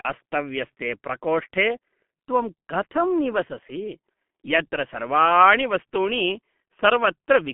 अस्तव्यस्ते प्रकोष्ठे त्वं कथं निवससि, यत्र सर्वाणि वस्तूनि सर्वत्र